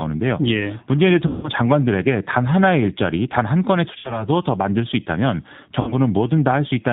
나오는데요. 예. 문재인 대통령은 장관들에게 단 하나의 일자리, 단 한 건의 투자라도 더 만들 수 있다면 정부는 뭐든 다 할 수 있다는